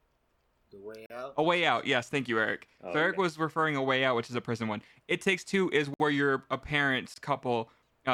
The way out. A way out. Yes, thank you, Eric. Oh, so Eric okay. was referring a way out, which is a prison one. It takes two is where you're a parents couple,